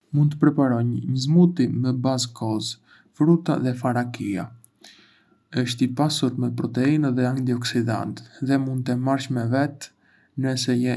Mund të prëparonj një smoothie me bazë kos, fruta dhe fara chia. Është i pasur me proteina dhe antioksidantë, dhe mund ta marrësh me vete nëse je